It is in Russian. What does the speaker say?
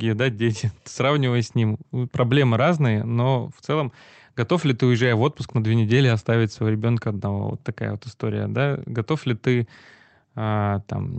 да, дети, сравнивая с ним. Проблемы разные, но в целом готов ли ты, уезжая в отпуск на две недели, оставить своего ребенка одного? Вот такая вот история, да? Готов ли ты а, там,